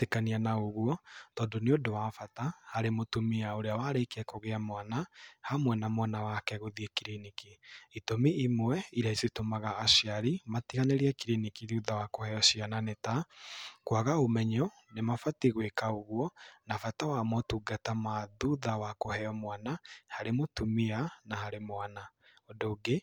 ndĩretĩkania na ũguo tondũ nĩ ũndũ wa bata harĩ mũtumia ũrĩa warĩkia kũgĩa mwana hamwe na mwana wake gũthiĩ kiriniki. Itũmi iwe iria citũmaga aciari matiganĩria kiriniki thutha wa kũheo ciana nĩ ta, kũaga ũmenyo, nĩ mabatiĩ gũĩka ũguo na bata wa motungata ma thuta wa kũheo mwana harĩ mũtumia na harĩ mwana. Ũndũ ũngĩ,